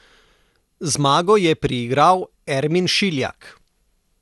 Zmago je priigral Ermin Šiljak.